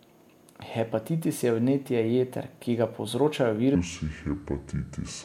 Hepatitis je vnetje jeter, ki ga povzročajo virusi hepatitisa.